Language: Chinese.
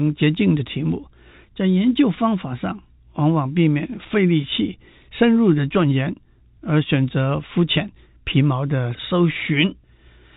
捷径的题目。在研究方法上，往往避免费力气深入的钻研，而选择肤浅皮毛的搜寻。